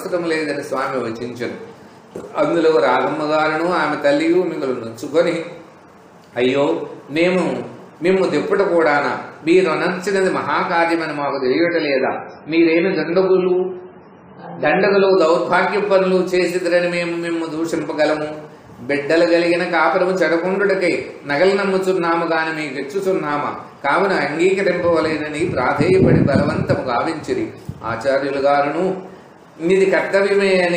అవసరం లేదని స్వామి వచించను అందులో రాగమ్మ గారును ఆమె తల్లియు మిగులు నొచ్చుకొని అయ్యో మేము మేము దిప్పుట కూడానా మీరు అనర్చినది మహాకార్యమని మాకు తెలియట లేదా మీరేమి దండగులు దండగలు దౌర్భాగ్య పనులు చేసిదరని మేము మేము దూషింపగలము బిడ్డలు కలిగిన కాపురము చెడకుండుటకై నగలు నమ్ముచున్నాము కాని మీకు ఇచ్చుచున్నామా కావున అంగీకరింపవలేనని ప్రాధేయపడి బలవంతము గావించిరి ఆచార్యులు గారును నిది కర్తవ్యమే అని